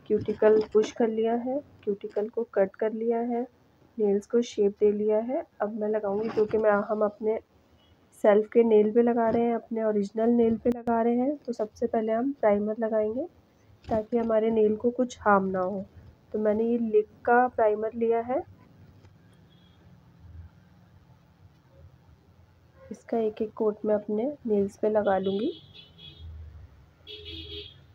cuticle push कर लिया है क्यूटिकल को कट कर लिया है नेल्स को शेप दे लिया है अब मैं लगाऊंगी क्योंकि मैं हम अपने सेल्फ के नेल पे लगा रहे हैं अपने ओरिजिनल नेल पे लगा रहे हैं तो सबसे पहले हम प्राइमर लगाएंगे ताकि हमारे नेल को कुछ हार्म ना हो तो मैंने ये लिक का प्राइमर लिया है इसका एक एक कोट मैं अपने नेल्स पे लगा लूँगी